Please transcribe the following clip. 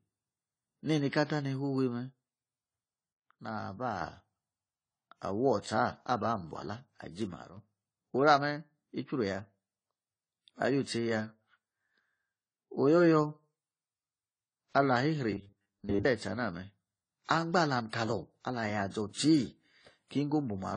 neni ka ta ni fufua meh na ba' awa- otsa aba' buala aji maro ora meh, itchru- ya alutseya oyoyor alahirri ibetse ana meh agba' alam kalor ala ya zor otsie, ki wongo bow maro